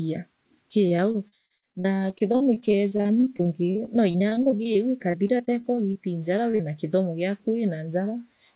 kiiya kiau naa kithomo ikiijaa muntu ngugi noo inya ngugi iu ikathira teka ugiiti njara wira kithomo giaku wira njara